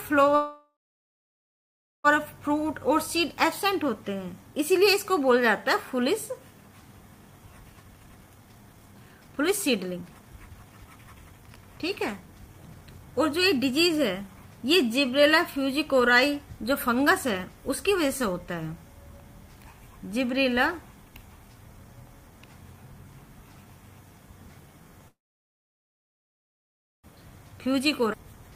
flower fruit और seed absent होते हैं इसीलिए इसको बोल जाता है फुलिस फुलिस सीडलिंग ठीक है और जो ये डिजीज है ये जिब्रेला फ्यूजिकोराई जो फंगस है उसकी वजह से होता है जिब्रेला फ्यूजिकोराई